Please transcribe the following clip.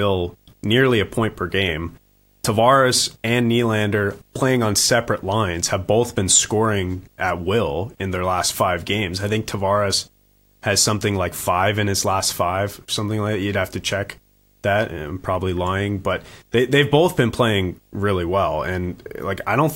still nearly a point per game. Tavares and Nylander playing on separate lines have both been scoring at will in their last five games. I think Tavares has something like five in his last five, something like that. You'd have to check that I'm probably lying, but they, they've both been playing really well. And like, I don't